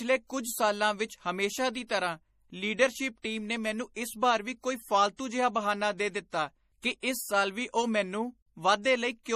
ਪਿਛਲੇ ਕੁੱਝ ਸਾਲਾਂ ਵਿੱਚ ਹਮੇਸ਼ਾ ਦੀ ਤਰ੍ਹਾਂ, ਲੀਡਰਸ਼ਿਪ ਟੀਮ ਨੇ ਮੈਨੂੰ ਇਸ ਬਾਰ ਵੀ ਕੋਈ ਫਾਲਤੂ ਜਿਹਾ ਬਹਾਨਾ ਦੇ ਦਿੱਤਾ ਕੀ ਇਸ ਸਾਲ ਵੀ ਉਹ ਮੈਨੂੰ ਵਾਧੇ ਲਈ ਕਿਉਂ